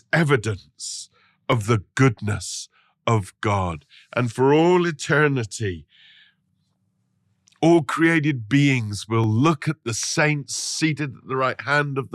evidence of the goodness of God. And for all eternity, all created beings will look at the saints seated at the right hand of